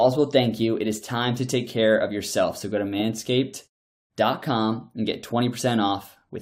will thank you. It is time to take care of yourself. So go to manscaped.com and get 20% off with